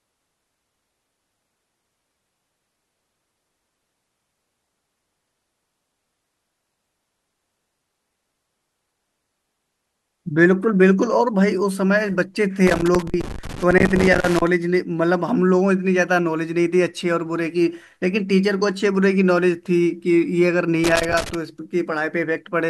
बिल्कुल बिल्कुल और भाई उस समय बच्चे थे हम लोग भी तो उन्हें इतनी ज्यादा नॉलेज नहीं मतलब हम लोगों को इतनी ज्यादा नॉलेज नहीं थी अच्छे और बुरे की लेकिन टीचर को अच्छे बुरे की नॉलेज थी कि ये अगर नहीं आएगा तो इसकी पढ़ाई पे इफेक्ट